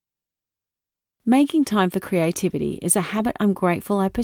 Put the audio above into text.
Making time for creativity is a habit I'm grateful I